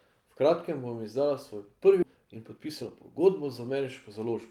V kratkem bom izdala svoj prvi in podpisala pogodbo z ameriško založbo.